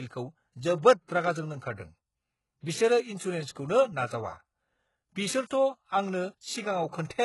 बिलखौ जोबोद रागा जोंनो ओंखारदों, बिसोरो इनसुरेन्सखौनो नाजावा, बिसोरथ' आंनो सिगाङाव